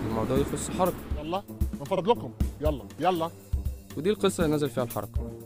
الموضوع يخص حركة يلا من فضلكم يلا يلا ودي القصة اللي نزل فيها الحركة